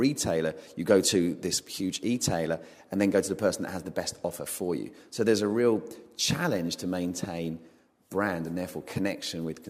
retailer, you go to this huge e-tailer and then go to the person that has the best offer for you. So there's a real challenge to maintain brand and therefore connection with